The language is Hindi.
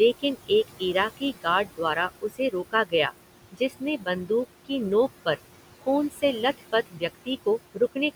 लेकिन एक इराकी गार्ड द्वारा उसे रोका गया जिसने बंदूक की नोक पर ख़ून से लथपथ व्यक्ति को रुकने